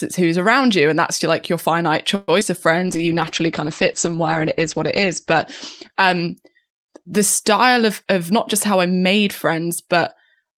it's who's around you and that's your like your finite choice of friends and you naturally kind of fit somewhere and it is what it is but um the style of of not just how i made friends but